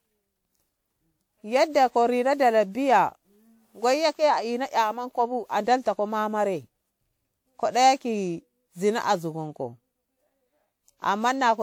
Yadda ko dino dala biya ngoi yeke a ina kyamanko bu a dalta ko mamare ko ɗayaki zina a zogonko amma na